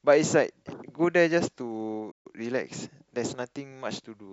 but is like go there just to relax there's nothing much to do